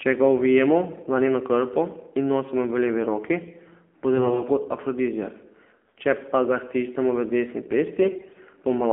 Če ga ovijemo v laneno krpo in nosimo v levi roki, bo deloval kot afrodiziak, če pa ga stiskamo v desni pesti, bo